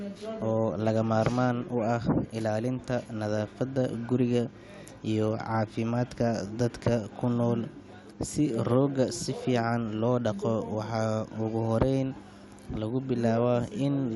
oo lagama maarmaan u ah ilaalinta nadaafadda guriga iyo caafimaadka dadka ku nool. Si roogga si fiican loo dhaqo, waxaa ugu horreyn lagu bilaabaa in